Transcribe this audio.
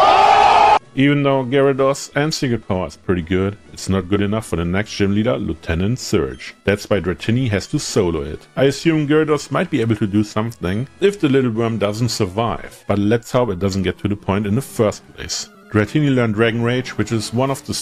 Even though Gyarados and Secret Power is pretty good, it's not good enough for the next gym leader, Lieutenant Surge. That's why Dratini has to solo it. I assume Gyarados might be able to do something if the little worm doesn't survive, but let's hope it doesn't get to the point in the first place. Dratini learned Dragon Rage, which is one of the